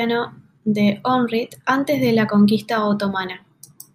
cristiano de Ohrid antes de la conquista otomana.